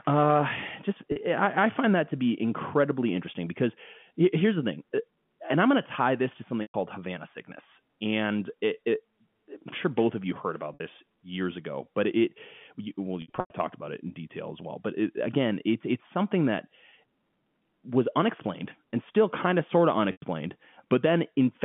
uh, just I, I find that to be incredibly interesting because here's the thing, uh, and I'm going to tie this to something called Havana sickness, and it, it I'm sure both of you heard about this years ago, but it, well, you probably talked about it in detail as well. But it, again, it's it's something that was unexplained and still kind of sort of unexplained. But then in